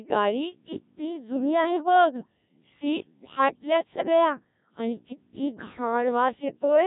गाडी किती जुनी आहे बघ. सीट फाटल्यात सगळ्या आणि किती घाण वास येतोय.